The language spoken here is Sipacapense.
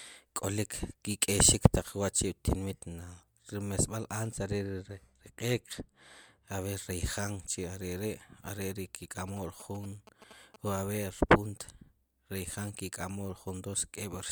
k'olik ki' k'eyxik taq wachi' tinmit nada ri mesb'al, antea are' ri ri k'eeq a veces rayjan chi' are' ri' ki' k'amu'l jun wu are' wur punta rayjan kk'emul jun dos k'eb'